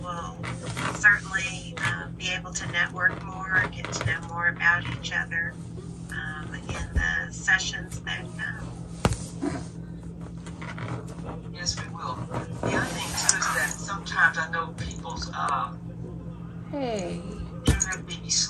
will certainly uh, be able to network more, get to know more about each other um, in the sessions that. Um, yes, we will. The other thing too is that sometimes I know people's um, hey. internet may be